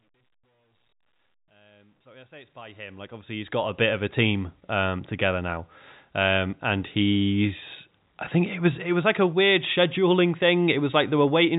this was. Um, so I say it's by him. Like obviously he's got a bit of a team um, together now, um, and he's I think it was it was like a weird scheduling thing. It was like they were waiting